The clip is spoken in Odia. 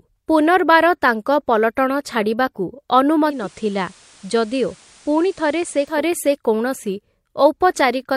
ପୁନର୍ବାର ତାଙ୍କ ପଲଟଣ ଛାଡ଼ିବାକୁ ଅନୁମତି ମିଳିନଥିଲା, ଯଦିଓ ପୁଣିଥରେ ସେ କୌଣସି ଔପଚାରିକତା